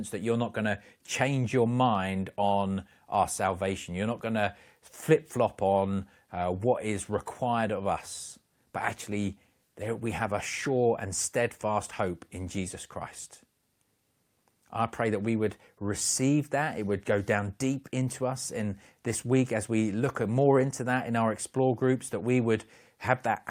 that you're not going to change your mind on our salvation. You're not going to flip flop on uh, what is required of us, but actually, there we have a sure and steadfast hope in Jesus Christ. I pray that we would receive that. It would go down deep into us in this week as we look at more into that in our explore groups, that we would have that